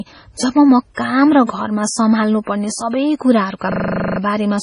जब म काम र घरमा सम्हाल्नु पर्ने सबै कुराहरूको बारेमा